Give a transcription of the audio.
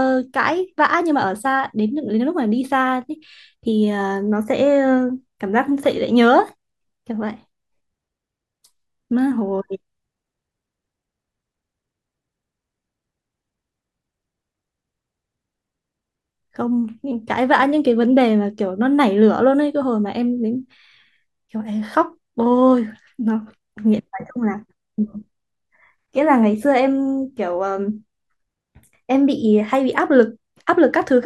cãi vã nhưng mà ở xa đến đến lúc mà đi xa thì thì ờ, nó sẽ ờ, cảm giác sẽ dễ nhớ kiểu vậy mà hồi không những cãi vã những cái vấn đề mà kiểu nó nảy lửa luôn ấy cái hồi mà em đến kiểu em khóc ôi nó nghiện phải không là nghĩa là ngày xưa em kiểu ờm, em bị hay bị áp lực áp lực các thứ